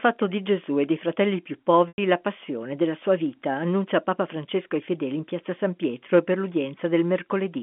fatto di Gesù e dei fratelli più poveri la passione della sua vita, annuncia Papa Francesco ai fedeli in piazza San Pietro per l'udienza del mercoledì.